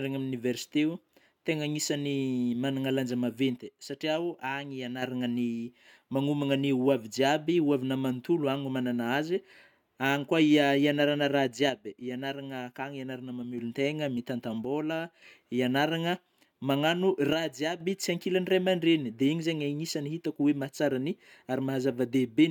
fiagnarana amin'ny oniversite tena agnisany manana lanja maventy; satriao agny hiagnarana ny manomagnagna ny ho avy jiaby, ho avinao manontolo, any anomanana azy any koa hia-hiagnarana raha jiaby hiagnarana, akany hiagnarana mamelon-tegna, mitantam-bola, hiagnarana magnano raha jiaby tsy hankilan-dray aman-dreny ,dia iny zany itako hoe mahatsara ny ary mahazava-dehibe